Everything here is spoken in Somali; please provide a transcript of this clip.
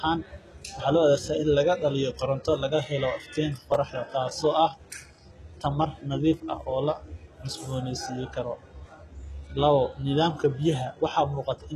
oo laga daliyo tamar waxaa muuqata